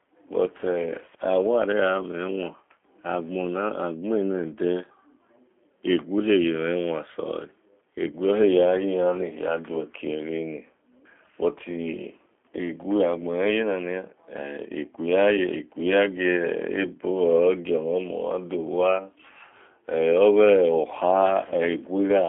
wan awa-remhen wan egue saye mhen wan sole igue seye mhen wan sole but eghia-ghi-ye nania weyan sabo-ghie gui uhumu oghagbonede okha egui